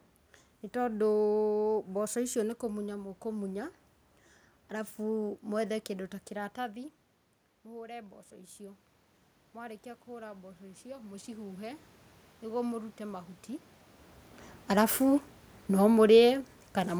nĩ tondũ mboco icio nĩ kũmunya mũkũmunya arabu mwethe kĩndũ ta kĩratathi mũhũre mboco icio mwarĩkia kũhũra mboco icio mũcihuhe nĩguo mũhuhe mahuti, arabu no mũrĩe kana